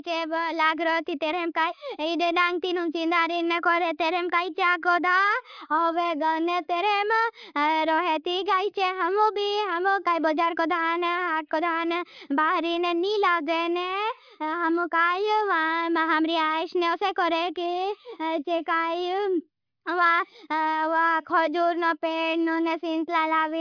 चेव। लाग रोती तेरेम काई। इदे डांग तीनुं चिंदारीन करे। तेरेम काई चाको धा, होवे गन तेरेम रोहे ती काईचे। हमों भी, हमों काई बजर को धाने, हाट को धाने बाहरी न नहीं लाज़े। हमों काई, हमरी आईशने उसे करे की, चे काई। खोजूर न पेट न ने सिंथला लाविन,